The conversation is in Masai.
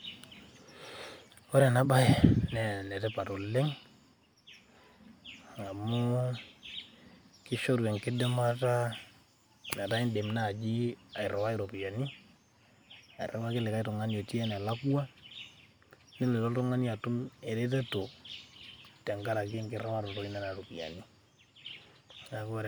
Ore ena baye nee ene tipat oleng' amu kishoru enkidimata metaa indim naji airiwai iropiani airiwaki likai tung'ani oti enelakua nelo ilo tung'ani atum ereteto tenkaraki enkiriwaroto ino o ropiani. Neeku ore